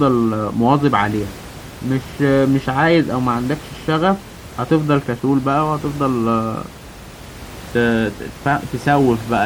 مواظب عليها مش مش عايز او ما عندكش الشغف هتفضل كسول بقى وهتفضل ت- تف- تسوف بقى